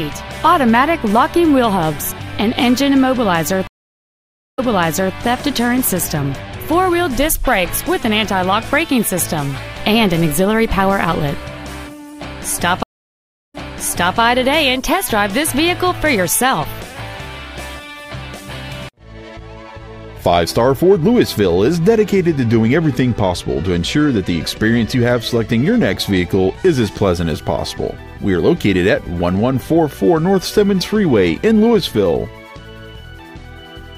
seat, automatic locking wheel hubs, an engine immobilizer theft deterrent system, four-wheel disc brakes with an anti-lock braking system, and an auxiliary power outlet. Stop by today and test drive this vehicle for yourself. Five Star Ford Lewisville is dedicated to doing everything possible to ensure that the experience you have selecting your next vehicle is as pleasant as possible. We are located at 1144 North Stemmons Freeway in Lewisville.